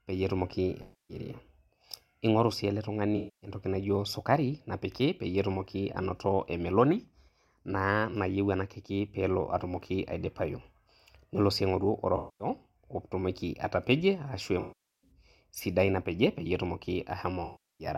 peyie etumoki ateyierie, ingoru sii ele tungani entoki naijo sukari ,napiki peyie etumoki anoto emeloni naa nayieu ena keki peyie etumoki aidipayu . Nelo sii aingoru orokiyo peyie etumoki atepejie ashu sidai napejie peyie etumoki ashomo ateyiera